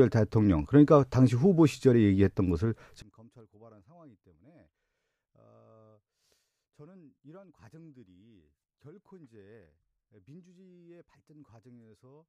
대통령 그러니까 당시 후보 시절에 얘기했던 것을 지금 검찰 고발한 상황이기 때문에 어 저는 이러한 과정들이 결코 이제 민주주의의 발전 과정에서